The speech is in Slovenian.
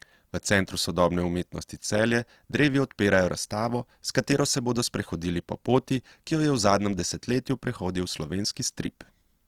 V Centru sodobne umetnosti Celje drevi odpirajo razstavo, s katero se bodo sprehodili po poti, ki jo je v zadnjem desetletju prehodil slovenski strip.